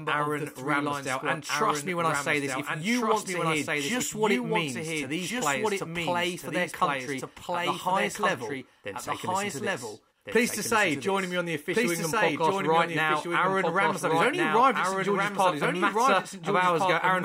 of the Three Lions squad, Aaron Ramsdale. And trust me when I say this, if you want to hear just what it means to these players to play for their country at the highest level, then take a listen to this. Pleased to say, joining me on the official England podcast right now, Aaron Ramsdale, who's only arrived at St George's Park a